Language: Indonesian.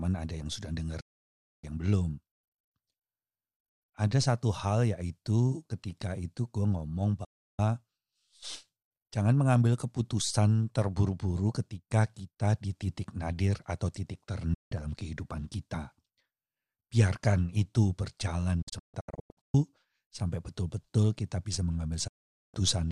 ada yang sudah dengerin, yang belum. Ada satu hal yaitu ketika itu gue ngomong bahwa jangan mengambil keputusan terburu-buru ketika kita di titik nadir atau titik terendah dalam kehidupan kita. Biarkan itu berjalan sementara waktu sampai betul-betul kita bisa mengambil satu keputusan